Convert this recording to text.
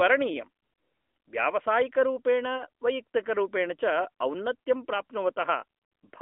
वरणीयम्! व्यावसायिकरूपेण वैयक्तिकरूपेण च औनत्यं प्राप्नुवतः